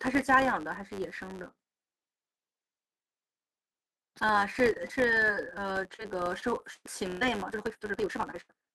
它是家养的还是野生的？啊，是是呃，这个是是禽类吗？就是会就是可以有翅膀的，还是